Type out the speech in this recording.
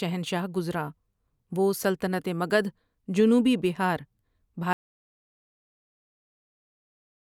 شہنشاہ گزرا وہ سلطنت مگدھ جنوبی بہار، بھارت پوتا